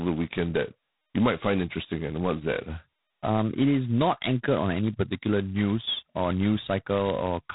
the weekend that you might find interesting. And what's that? Um, it is not anchored on any particular news or news cycle or